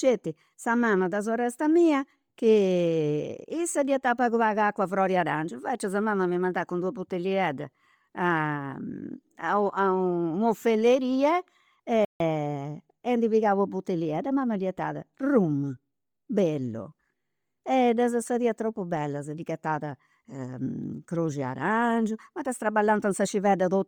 sceti sa mama de sorresta mia chi issa ddi ghetat pagu pagu acua fror'e arangiu, invecias mama mi mandat cun d'una butilliedda a a un'ofelleria e ndi pigà una butilliedda, mama ddi 'ettat rum, bellu, e ddas fadiat tropu bellas, ddis ghetat croxu 'e arangiu, ma ddas traballant in sa civedda totu